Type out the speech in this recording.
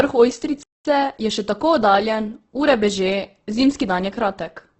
vrh Ojstrice je še tako oddaljen, ure beže, zimski dan je kratek.